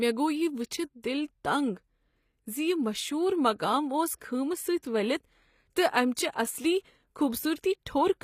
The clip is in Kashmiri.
مےٚ گوٚو یہ وٕچھتھ دل تنٛگ ز یہ مشہوٗر مقام اوس خۭمہٕ سۭتۍ ؤلتھ تہٕ امِچہِ اصلی خوٗبصوٗرتی ٹھوٚر